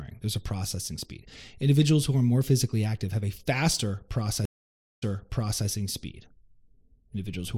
There's a processing speed. Individuals who are more physically active have a faster processing speed. Individuals who